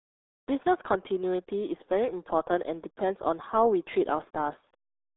business continuity is very important and depends on how we treat our starts